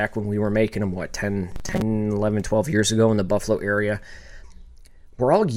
back when we were making them, what, 10, 10, 11, 12 years ago in the Buffalo area. We're all